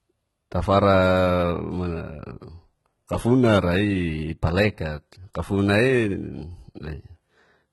Tafara kafunara'i palekat, kafuna'i